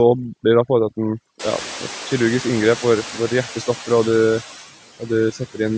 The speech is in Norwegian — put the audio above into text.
blir det da foretatt, en ja, et kirurgisk inngrep hvor hvor hjertet stopper, og du og du setter inn